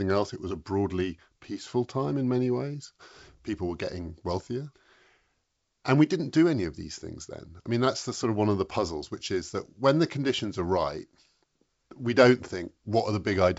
everything else, it was a broadly peaceful time in many ways. People were getting wealthier. And we didn't do any of these things then. I mean, that's the sort of one of the puzzles, which is that when the conditions are right, we don't think, what are the big